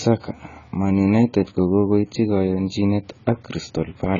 Wan-Bissaka: Man United kogoityi koyonchinet ak Crystal